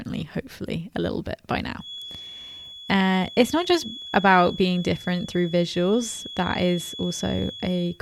differently, hopefully, a little bit by now. Uh, it's not just about being different through visuals, that is also a